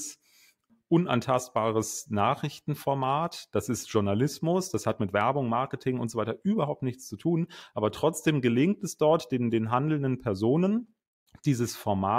unantastbares Nachrichtenformat. Das ist Journalismus, das hat mit Werbung, Marketing und so weiter überhaupt nichts zu tun. Aber trotzdem gelingt es dort den, den handelnden Personen, dieses Format